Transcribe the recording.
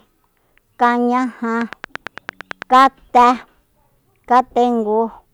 kañaja kate katengu